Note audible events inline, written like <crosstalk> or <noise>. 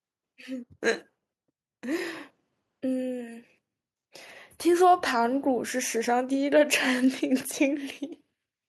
嗯。嗯听说盘古是史上第一个 <laughs> 产品经理，